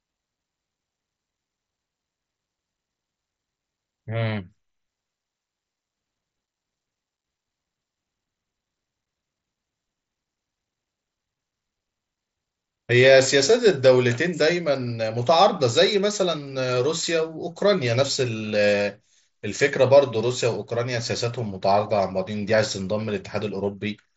مم. هي سياسات الدولتين دايما متعارضة زي مثلا روسيا وأوكرانيا نفس ال- الفكرة برضو روسيا وأوكرانيا سياساتهم متعارضة عن بعضين دي عايز تنضم للاتحاد الأوروبي